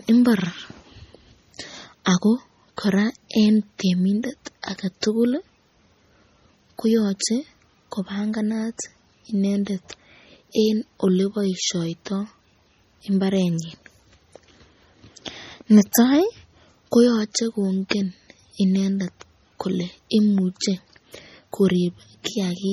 imbarr ago kora en temindet age tugul koyoche kopanganat inendet en ole boisioito mbarenyin. Netai ko yoche kongen inendet kole imuche korib kiyagik